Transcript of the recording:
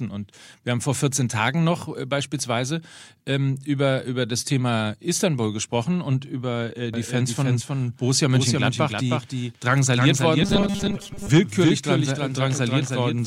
Und wir haben vor 14 Tagen noch äh, beispielsweise ähm, über, über das Thema Istanbul gesprochen und über äh, die Fans von Borussia Mönchengladbach, die drangsaliert worden sind, willkürlich drangsaliert worden